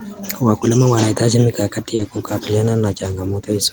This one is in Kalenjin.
Wakulima wanahitaji mikakati ya kukabiliana na changamoto hizo.